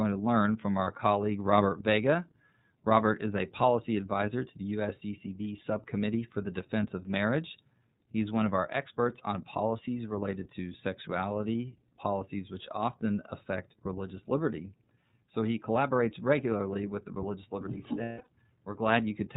going to learn from our colleague Robert Vega. Robert is a policy advisor to the USCCB Subcommittee for the Defense of Marriage. He's one of our experts on policies related to sexuality, policies which often affect religious liberty. So he collaborates regularly with the Religious Liberty staff. We're glad you could